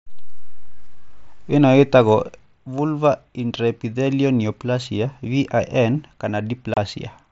Ino yĩtagwo Vulvar intraepithelial neoplasia(VIN) kana dyplasia.